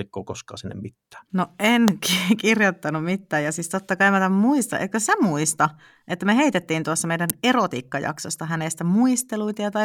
koskaan sinne mitään? No en kirjoittanut mitään ja siis totta kai mä tämän muista. Eikö sä muista, että me heitettiin tuossa meidän erotiikkajaksosta hänestä muisteluita ja